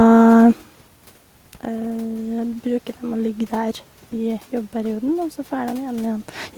bruker dem å ligge der i jobbperioden, og så fær dem igjen igjen